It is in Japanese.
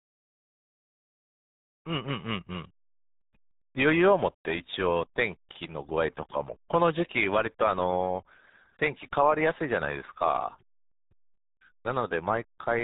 うんうんうんうん。余裕を持って一応天気の具合とかも、この時期割とあの天気変わりやすいじゃないですか。なので毎回